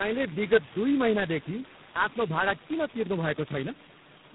तपाईँले विगत दुई महिनादेखि आफ्नो भाडा किन तिर्नुभएको छैन?